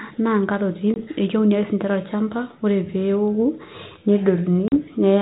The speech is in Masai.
na nkaroti, keunibake sinche tolchamba ore peoku neyai